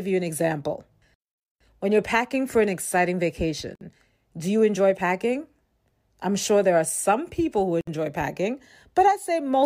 you an example. When you're packing for an exciting vacation, do you enjoy packing? I'm sure there are some people who enjoy packing, but I'd say most